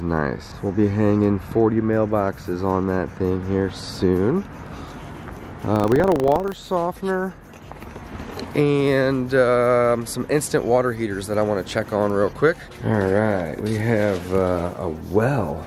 nice. We'll be hanging 40 mailboxes on that thing here soon. Uh, we got a water softener and um, some instant water heaters that I want to check on real quick. All right, we have uh, a well